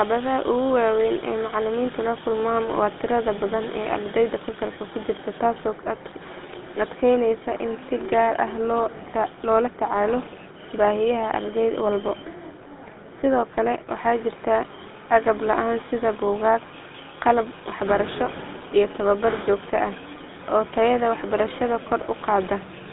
caqabadaha ugu waa weyn ee macalimiintu la kulmaan waa tirada badan ee ardayda fasalka ku jirta taasoo adkeynaysa in si gaar ah loo la tacaalo baahiyaha arday walba. Sidoo kale waxaa jirta agab la'aan sida buugaag, qalab waxbarasho iyo tababar joogto ah oo tayada waxbarashada kor u qaada.